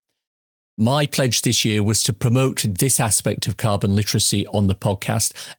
My pledge this year was to promote this aspect of carbon literacy on the podcast